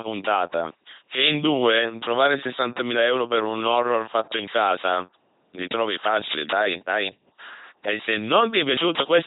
puntata. Che in due, trovare 60.000 euro per un horror fatto in casa, li trovi facili, dai, dai. E se non ti è piaciuta questa